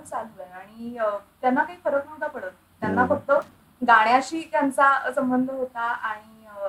चालू आहे आणि त्यांना काही फरक नव्हता पडत त्यांना फक्त गाण्याशी त्यांचा संबंध होता आणि